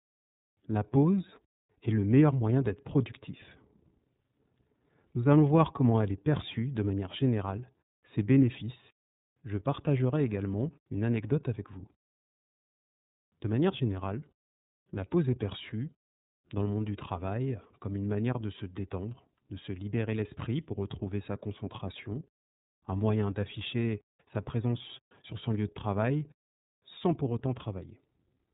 La pause est le meilleur moyen d'être productif. Nous allons voir comment elle est perçue de manière générale, ses bénéfices. Je partagerai également une anecdote avec vous. De manière générale, la pause est perçue, dans le monde du travail, comme une manière de se détendre, de se libérer l'esprit pour retrouver sa concentration, un moyen d'afficher sa présence sur son lieu de travail sans pour autant travailler.